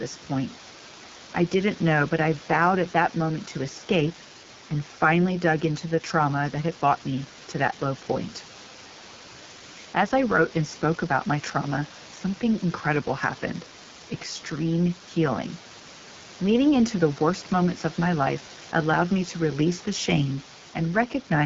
this point? I didn't know, but I vowed at that moment to escape and finally dug into the trauma that had bought me to that low point. As I wrote and spoke about my trauma, something incredible happened extreme healing. Leaning into the worst moments of my life allowed me to release the shame and recognize